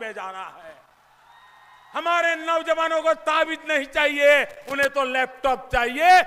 में जाना है हमारे नौजवानों को ताबीज नहीं चाहिए उन्हें तो लैपटॉप चाहिए